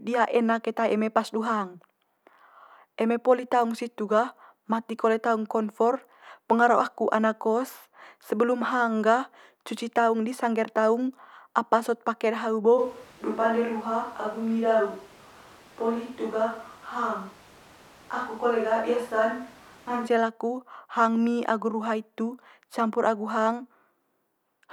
di'a enak keta eme pas du hang. Eme poli taung situ gah mati kole taung konfor, pengaru aku anak kos sebelum hang gah cuci taung di sangge'r taung apa sot pake de hau bo du pande ruha agu mi dau poli hitu gah hang. Aku kole gah biasa'n ngance laku hang mi agu ruha hitu campur agu hang